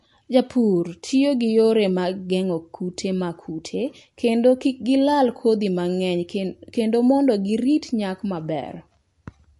Jopur tiyo gi yore mag geng'o kute mag kute mondo kik gilal kodhi mang'eny kendo mondo girit nyak maber.